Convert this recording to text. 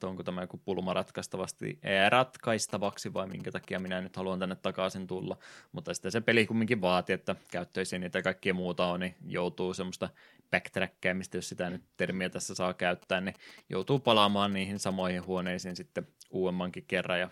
onko tämä joku pulma ratkaistavasti, ratkaistavaksi vai minkä takia minä nyt haluan tänne takaisin tulla. Mutta sitten se peli kumminkin vaatii, että käyttöisiin niitä kaikkia muuta on, niin joutuu semmoista backtrackkäämistä, jos sitä nyt termiä tässä saa käyttää, niin joutuu palaamaan niihin samoihin huoneisiin sitten uudemmankin kerran. Ja